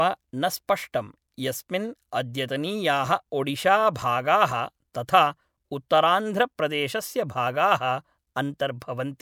न स्पष्टम्, यस्मिन् अद्यतनीयाः ओडिशाभागाः तथा उत्तरान्ध्रप्रदेशस्य भागाः अन्तर्भवन्ति।